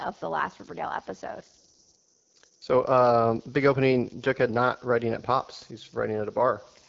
of the last Riverdale episode. So, um, big opening, Jughead not writing at Pops. He's writing at a bar.